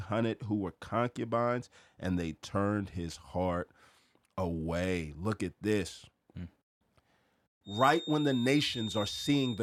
300 who were concubines, and they turned his heart away. Look at this. Hmm. Right when the nations are seeing the